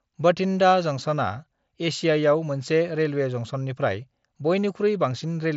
बठिन्डा जंक्शना एसियायाव मोनसे रेलवे जंक्शननिफ्राय बयनिख्रुइ बांसिन